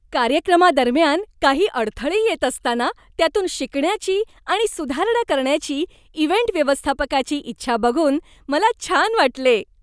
कार्यक्रमादरम्यान काही अडथळे येत असताना, त्यातून शिकण्याची आणि सुधारणा करण्याची इव्हेंट व्यवस्थापकाची इच्छा बघून मला छान वाटले.